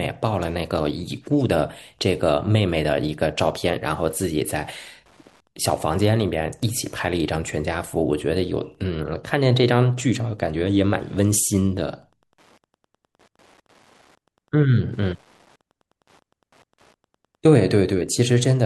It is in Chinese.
妹抱了那个已故的这个妹妹的一个照片，然后自己在小房间里面一起拍了一张全家福。我觉得有，嗯，看见这张剧照，感觉也蛮温馨的。嗯嗯对对对，其实真